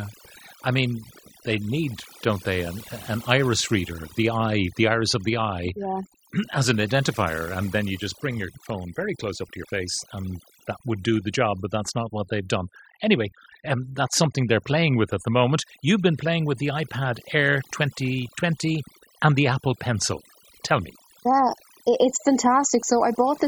I mean they need, don't they, an, an iris reader, the eye, the iris of the eye, yeah. as an identifier, and then you just bring your phone very close up to your face and. That would do the job, but that's not what they've done. Anyway, um, that's something they're playing with at the moment. You've been playing with the iPad Air 2020 and the Apple Pencil. Tell me. Yeah, it's fantastic. So I bought